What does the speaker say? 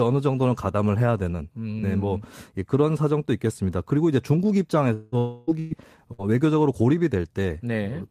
어느 정도는 가담을 해야 되는 음. 네, 뭐 예, 그런 사정도 있겠습니다. 그리고 이제 중국 입장에서도 한국이 어, 외교적으로 고립이 될때 네. 어,